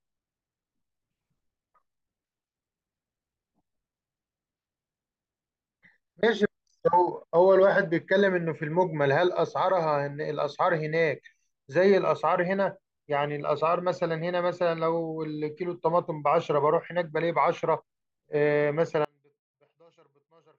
ماشي بس هو أول واحد بيتكلم إنه في المجمل هل أسعارها إن الأسعار هناك زي الأسعار هنا يعني الأسعار مثلا هنا مثلا لو الكيلو الطماطم ب 10 بروح هناك بلاقيه ب 10 آه، مثلا ب 11 ب 12